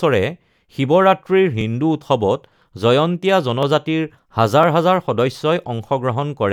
বছৰে শিৱৰাত্ৰিৰ হিন্দু উৎসৱত জয়ন্তীয়া জনজাতিৰ হাজাৰ হাজাৰ সদস্যই অংশগ্ৰহণ